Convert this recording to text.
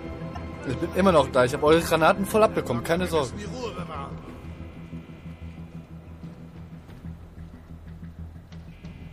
Ich bin immer noch da. Ich habe eure Granaten voll abbekommen. Keine Sorge.